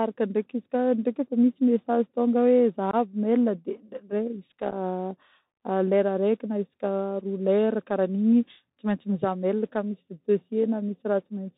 ndreka izy koà ndreka efa misy message tônga hoe zahavo mail de ndraindray isaka lera araika na roa lera karan'igny tsy mentsy mizaha mail koà misy dossier na misy raha tsy mentsy